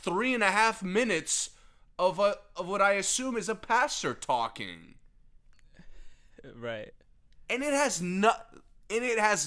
three and a half minutes of a of what I assume is a pastor talking. Right. And it has not and it has